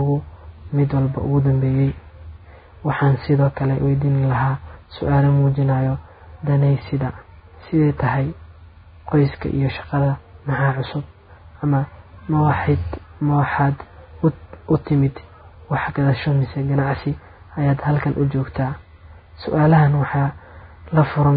uu mid walba ku dambeeyay. Waxaan sidoo kale weydiin lahaa su’aalo muujinaya danayn sida, “Sidee tahay? Qoyska iyo shaqada maxaa cusub?” ama “Ma waxaad u timid wax gadasho mise ganacsi ayaad halkan u joogtaa?” Su’aalahan waxay